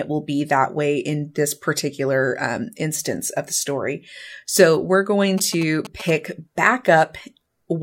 it will be that way in this particular um, instance of the story so we're going to pick back up